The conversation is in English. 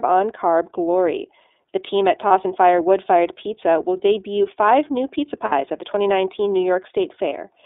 on carb glory? The team at Toss and Fire Wood Fired Pizza will debut five new pizza pies at the 2019 New York State Fair.